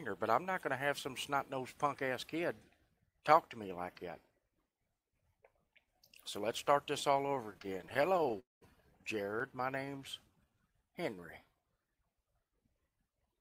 ignorant, but I'm not going to have some snot-nosed punk-ass kid talk to me like that. So let's start this all over again. Hello, Jared. My name's Henry.